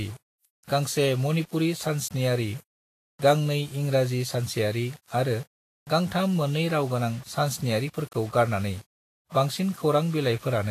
गांसे मणिपुरी सानस्नियारि, गांनै इंराजि सानसेयारि आरो गांथाम मोन्नै राव गोनां सानस्नियारिफोरखौ गारनानै बांसिन खौरां बिलायफोरानो